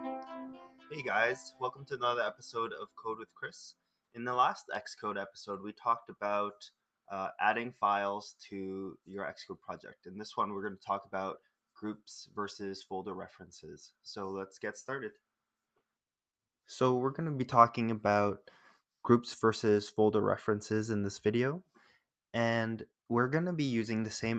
welcome to another episode of Code with Chris. In the last Xcode episode, we talked about uh, adding files to your Xcode project. In this one, we're going to talk about groups versus folder references. So let's get started. So we're going to be talking about groups versus folder references in this video. And we're going to be using the same